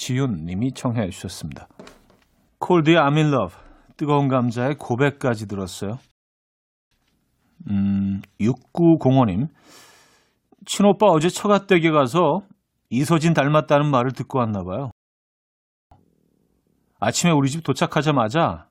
최지윤 님이 청해 주셨습니다. 콜드의 I'm in love. 뜨거운 감자의 고백까지 들었어요. 음, 6905님. 친오빠 어제 처갓댁에 가서 이서진 닮았다는 말을 듣고 왔나 봐요. 아침에 우리 집 도착하자마자